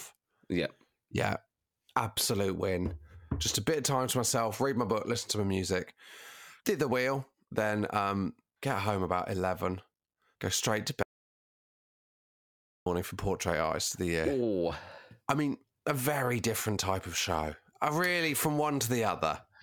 Yeah. Yeah. Absolute win. Just a bit of time to myself, read my book, listen to my music. Did the wheel, then um, get home about 11, go straight to bed. morning for Portrait Artist of the Year. Ooh. I mean, a very different type of show. I really, from one to the other.